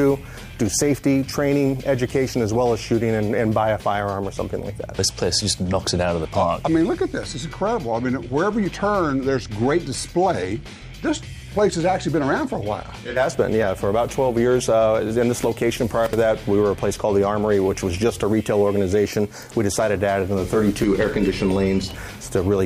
to, do safety, training, education, as well as shooting and, and buy a firearm or something like that. This place just knocks it out of the park. I mean, look at this. It's incredible. I mean, wherever you turn, there's great display. Just place has actually been around for a while. It has been, yeah, for about 12 years. Uh, in this location, prior to that, we were a place called the Armory, which was just a retail organization. We decided to add another 32 air-conditioned lanes to really